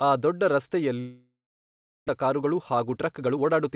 ಆ ದೊಡ್ಡ ರಸ್ತೆಯಲ್ಲಿ ಕಾರುಗಳು ಹಾಗೂ ಟ್ರಕ್ಗಳು